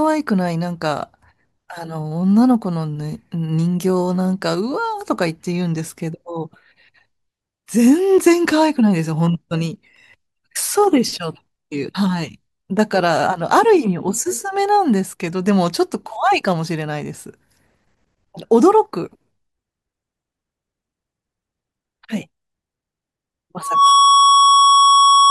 愛くない、なんか、あの、女の子の、ね、人形をなんか、うわーとか言って言うんですけど、全然可愛くないですよ、本当に。クソでしょっていう。はい。だから、あの、ある意味おすすめなんですけど、でもちょっと怖いかもしれないです。驚く。はい。まさか、